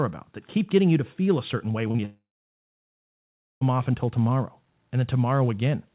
about that keep getting you to feel a certain way when you them off until tomorrow and then tomorrow again